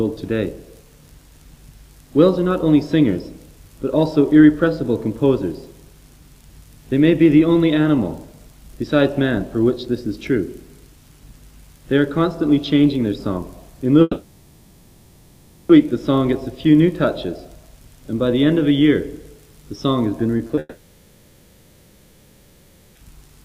today. Whales are not only singers, but also irrepressible composers. They may be the only animal, besides man, for which this is true. They are constantly changing their song, in little week the song gets a few new touches, and by the end of a year, the song has been replaced